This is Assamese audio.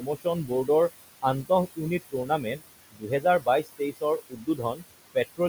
প্ৰম শ্যন ব'ৰ্ডৰ আন্তঃইউনিট টুৰ্ণামেন্ট, ২০২২-২৩ৰ উদ্বোধন পেট্ৰলিয়াম